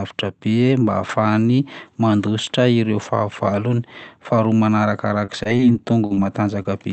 lavitra be mba hahafahany mandositra ireo fahavalony, faharoa manarakarak'izay iny tongony matanjaka be